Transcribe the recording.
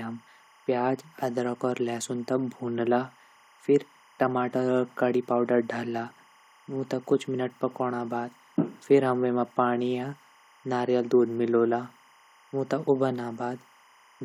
हम प्याज़ अदरक और लहसुन त भून ला फिर टमाटर और करी पाउडर डाला ऊँ त कुछ मिनट पकोंणा बाद फिर हम वेमा पाणी या नारियल दूध मिलोन्ला ऊँ त उबालना बाद